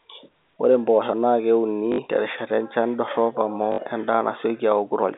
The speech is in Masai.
ore impoosho naa keuni terishata enjan dorop amu endaa nasioki aoku